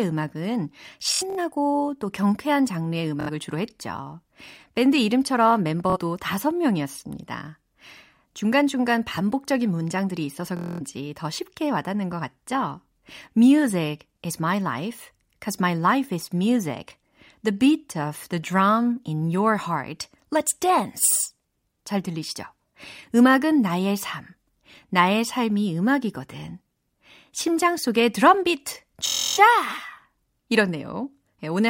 음악은 신나고 또 경쾌한 장르의 음악을 주로 했죠. 밴드 이름처럼 멤버도 5명이었습니다. 중간중간 반복적인 문장들이 있어서 그런지 더 쉽게 와닿는 것 같죠? Music is my life, cause my life is music. The beat of the drum in your heart. Let's dance! 잘 들리시죠? 음악은 나의 삶. 나의 삶이 음악이거든. 심장 속에 드럼 비트, 이런 내용. 예, 오늘